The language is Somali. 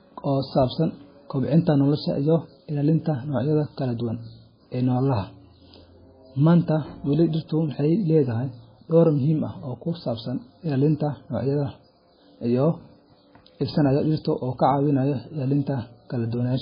oo ku saabsan kobcinta nolosha iyo ilaalinta noocyada kala duwan ee noolaha. Maanta, weli dhirtu waxay leedahay door muhiim ah oo ku saabsan ilaalinta noocyada noolaha ee dhammaan qaybaha nolosha. Mid ka mid ah qaababka ugu muhiimsan ee geedaha dhirtu uga caawinayaan ilaalinta kaladuwananshaha